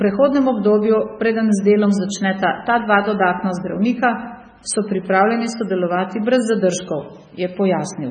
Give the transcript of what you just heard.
prehodnem obdobju preden z delom začneta ta dva dodatna zdravnika, so pripravljeni sodelovati brez zadržkov, je pojasnil.